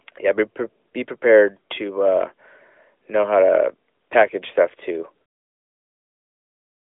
yeah, be pre- be prepared to uh, know how to package stuff too. So once someone buys something